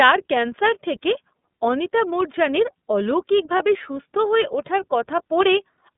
চার, ক্যান্সার থেকে অনিতা মুরজানির অলৌকিকভাবে সুস্থ হয়ে ওঠার কথা পড়ে